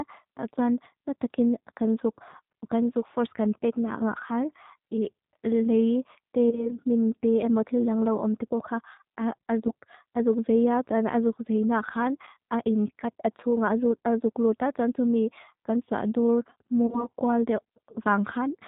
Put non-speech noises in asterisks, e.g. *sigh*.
Ta tuan natakin *hesitation* kan suk fors kan tek na nga khan. I leilei ten mimte emo tilang lau om tipo kha azuk azuk zeya tuan azuk zey na khan. A inkat atu nga azuk azuk luta. Tuan tumi kan sua adur mor kwal deo vang khan.